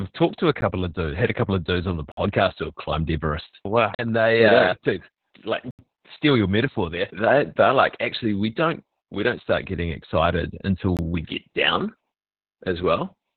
I've talked to a couple of dudes, had a couple of dudes on the podcast who have climbed Everest. Oh, wow. And they, you uh, to like steal your metaphor there. They, they're like, actually, we don't, we don't start getting excited until we get down as well